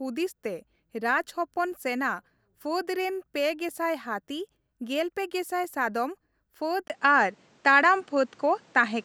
ᱦᱩᱫᱤᱥ ᱛᱮ ᱨᱟᱡᱽ ᱦᱚᱯᱚᱱ ᱥᱮᱱᱟ ᱯᱷᱟᱹᱫ ᱨᱮᱱ ᱯᱮ ᱜᱮᱥᱟᱭ ᱦᱟᱹᱛᱤ, ᱜᱮᱞᱯᱮ ᱜᱮᱥᱟᱭ ᱥᱟᱫᱚᱢ ᱯᱷᱟᱹᱫ ᱟᱨ ᱛᱟᱲᱟᱢ ᱯᱷᱟᱹᱫ ᱠᱚ ᱛᱟᱦᱮᱸ